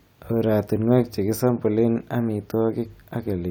Oratinwek chekisampolenen amitwogik ak